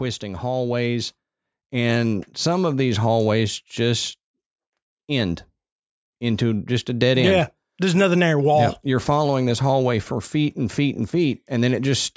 twisting hallways. And some of these hallways just end into just a dead end. Yeah. There's nothing there, wall. you're following this hallway for feet and feet and feet, and then it just